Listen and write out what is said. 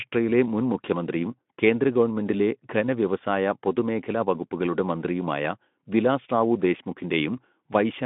മഹാരാഷ്ട്രയിലെ മുൻ മുഖ്യമന്ത്രിയും, കേന്ദ്രഗവൺമെൻറ്റിലെ ഘനവ്യവസായ, പൊതുമേഖലാവകുപ്പുകളുടെ മന്ത്രിയുമായ, വിലാസ് റാവു ദേശ്മുഖിൻ്റെയും